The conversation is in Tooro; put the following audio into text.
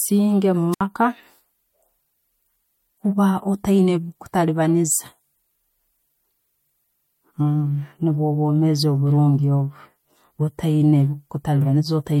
no'businge mumaka, kuba otaine bikutabaniiza, nubwo obwomeezi oburungi obwo, otaine ebikutabaniiza, otayiina